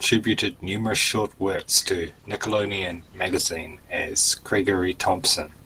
contributed numerous short works to "Nickelodeon Magazine", as "Craigory Thompson.